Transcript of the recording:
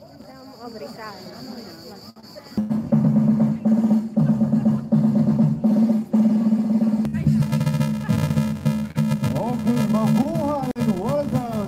Okay, Mabuhay and welcome